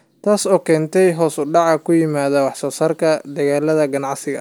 Taas oo keentay hoos u dhac ku yimid wax soo saarka dalagga ganacsiga.